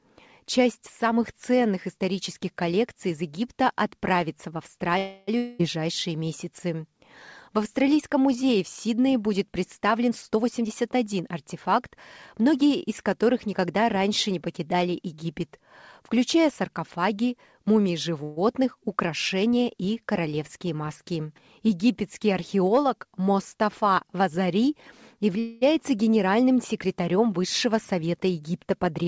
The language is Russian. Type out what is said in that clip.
Часть самых ценных исторических коллекций из Египта отправится в Австралию ближайшие месяцы. В Австралийском музее в Сиднее будет представлен 181 артефакт, многие из которых никогда раньше не покидали Египет, включая саркофаги, мумии животных, украшения и королевские маски. Египетский археолог Мостафа Вазари является генеральным секретарем Высшего совета Египта по